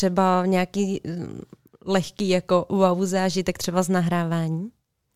třeba nějaký mm, lehký jako wow zážitek třeba z nahrávání?